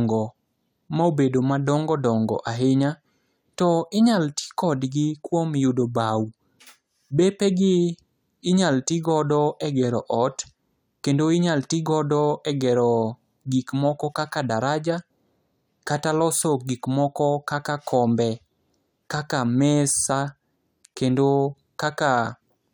mobedo madongo dongo to inyalo ti kodgi kuom yudo bawo. Bepegi inyalo ti godo e gero ot kendo inyalo ti godo e gero gikmoko kaka daraja, kata loso gik moko kaka kombe, kaka mesa ,kendo kaka